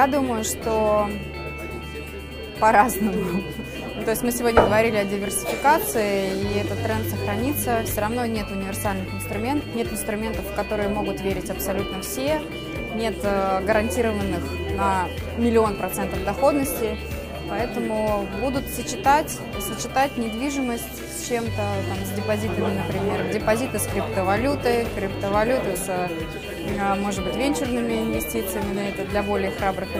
Я думаю, что по-разному. Ну, то есть мы сегодня говорили о диверсификации, и этот тренд сохранится. Все равно нет универсальных инструментов, нет инструментов, в которые могут верить абсолютно все, нет э, гарантированных на миллион процентов доходности. Поэтому будут сочетать, сочетать недвижимость чем-то, там, с депозитами, например, депозиты с криптовалютой, криптовалюты с, а, может быть, венчурными инвестициями, но это для более храбрых